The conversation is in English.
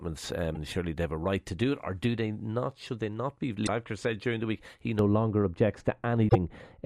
developments, um, and surely they have a right to do it, or do they not? Should they not be? Leo Varadkar said during the week he no longer objects to anything